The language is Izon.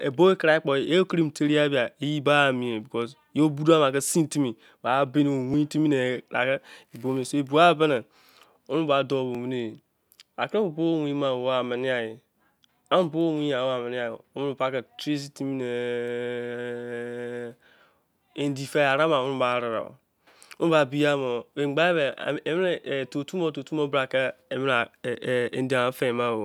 trace fimi